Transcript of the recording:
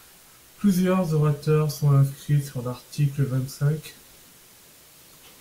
Plusieurs orateurs sont inscrits sur l’article vingt-cinq.